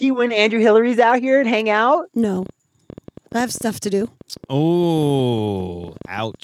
when Andrew Hillary's out here and hang out? No. I have stuff to do. Oh, ouch.